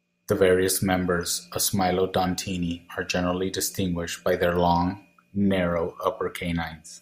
The various members of smilodontini are generally distinguished by their long, narrow upper canines.